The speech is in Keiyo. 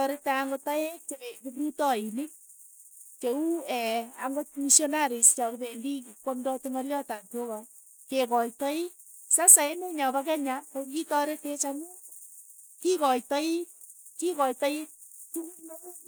ketaretee ang'ot taeek che pe kiprutoinik che uu ang'ot mishonaris cha pendi kwaamn'dati ng'alyoot ap cheopa ke koitioi, sasa emeenyo pa kenya ko ki toreteech amu kikoitoi kikoitoi tukuuk meleen